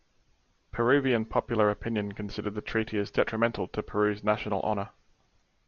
Peruvian popular opinion considered the treaty as detrimental to Peru's national honor.